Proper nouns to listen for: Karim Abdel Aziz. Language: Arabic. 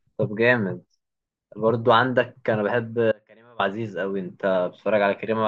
طب جامد برضو عندك انا بحب العزيز قوي انت بتتفرج على كريم عبد